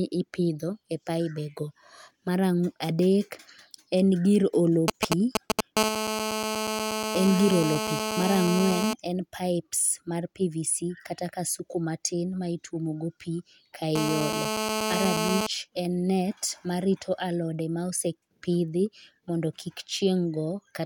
ni ipidho e pibego. Mar adek en gir olo pi .Mar ang'wen en pipes mar pvc kata kasuku matin ma ituomogo pi ka iole. Mar abich en net marito alode ma osepidhi mondo kik chieng' go